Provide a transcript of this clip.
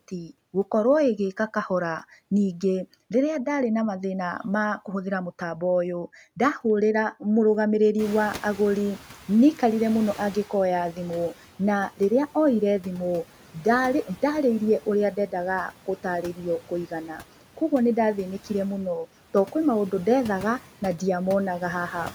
gũkorwo ĩgĩka kahora, ningĩ rĩrĩa ndarĩ na mathĩna ma kũhũthĩra mũtambo ũyũ, ndahũrĩra mũrũgamĩrĩri wa agũri, nĩaikarire mũno angĩkoya thimũ, na rĩrĩa oire thimũ ndandarĩirie ũria ndendaga gũtarĩrio kũigana, koguo nĩndathĩnĩkire mũno, tondũ he maũndũ ndethaga nandiamonaga haha